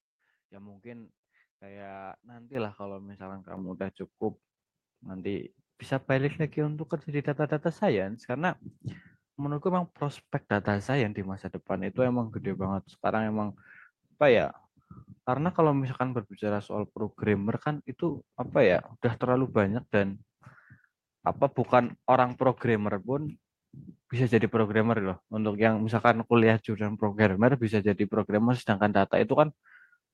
Ya mungkin kayak nantilah kalau misalkan kamu udah cukup nanti bisa balik lagi untuk kerja di data-data science karena menurutku emang prospek data science di masa depan itu emang gede banget. Sekarang emang apa ya? Karena kalau misalkan berbicara soal programmer kan itu apa ya udah terlalu banyak dan apa bukan orang programmer pun bisa jadi programmer loh. Untuk yang misalkan kuliah jurusan programmer bisa jadi programmer sedangkan data itu kan